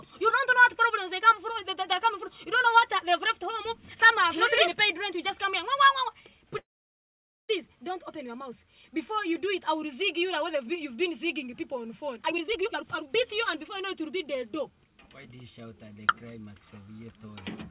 You don't know what problems they come through. They, they, they come through. You don't know what uh, they've left home. Some have not even paid rent. You just come here. don't open your mouth. Before you do it, I will zig you like what been, you've been zigging people on phone. I will zig you, I will, I will beat you, and before you know it, will be the door. Why do you shout at the climax of your